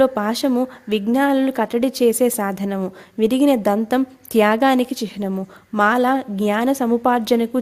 పాశము విఘ్నాలను కట్టడి చేసే సాధనము విరిగిన దంతం త్యాగానికి చిహ్నము మాల జ్ఞాన సముపార్జనకు